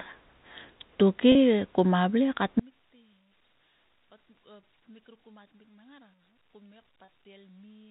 tokhe kuma vle ka tmik te o tmik ruk kueha mik mang ngar kum ngai kpate lmin